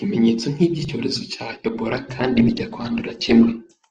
ibimenyetso nk’ iby’ icyorero cya Ebola kandi bijya kwandura kimwe.